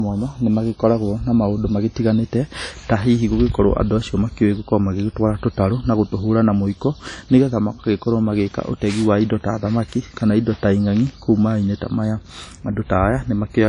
mwanya, nĩmagĩkoragwo na maũndũ magĩtiganĩte, ta hihi gũgĩkorwo andũ acio makĩũi gũgĩtwara tũtarũ na gũtũhũra na mwĩiko, nĩgetha magagĩkorwo magĩka ũtegi wa indo ta thamaki kana indo ta ing'angi kũu maĩ-inĩ ta maya. Andũ ta aya nĩmakĩoyagĩrĩra